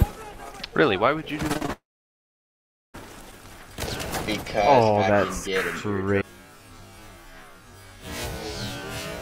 Really? Why would you do Because oh, I that's can get crazy.